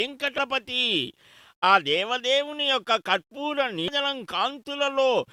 వెంకటాచలపతి ఆ దేవదేవుని యొక్క కర్పూర నీరాజనం కాంతులలో